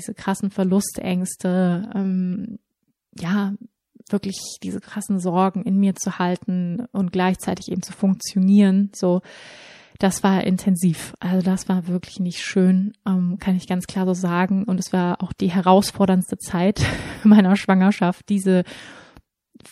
diese krassen Verlustängste, ähm, ja, wirklich diese krassen Sorgen in mir zu halten und gleichzeitig eben zu funktionieren, so, das war intensiv. Also das war wirklich nicht schön, ähm, kann ich ganz klar so sagen. Und es war auch die herausforderndste Zeit meiner Schwangerschaft, diese